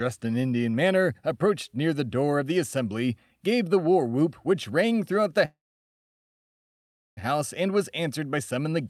dressed in Indian manner, approached near the door of the assembly, gave the war whoop, which rang throughout the house and was answered by some in the galleys, but silence being commanded